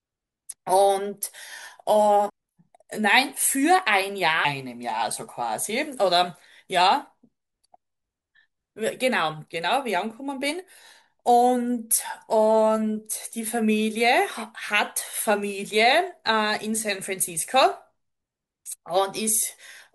Und äh, nein, für ein Jahr, einem Jahr so quasi. Oder ja, w- genau, genau, wie ich angekommen bin. Und, und die Familie h- hat Familie äh, in San Francisco. und ist